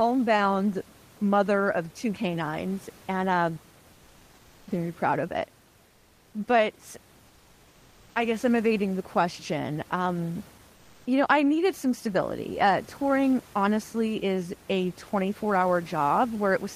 homebound mother of two canines, and I'm um, very proud of it. But I guess I'm evading the question. Um, you know, I needed some stability. Uh, touring, honestly, is a 24 hour job where it was